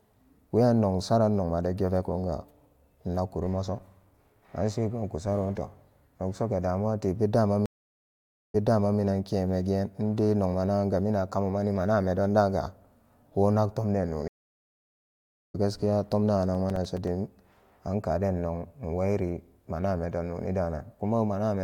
weyannonsaran nogmade gevekun ga innakuri moso anse gokusaro to nogsoga dumuwa tebe dama minan ke megen indai nogmanaganga mina kamumani maname dondaga wonak tomden nonishin tomda anagmancinso dim ankaden nog inwayiri maname donnonidanan kuma maname